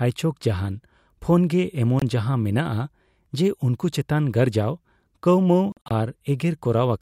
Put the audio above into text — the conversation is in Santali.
ᱦᱟᱭᱪᱚᱠ ᱡᱟᱦᱟᱸᱱ ᱯᱷᱳᱱᱜᱮ ᱮᱢᱚᱱ ᱡᱟᱦᱟᱸ ᱢᱮᱱᱟᱜᱼᱟ ᱡᱮ ᱩᱱᱠᱩ ᱪᱮᱛᱟᱱ ᱜᱟᱨᱡᱟᱣ, ᱠᱟᱹᱣᱢᱟᱹᱣ ᱟᱨ ᱮᱜᱮᱨ ᱠᱚᱨᱟᱣ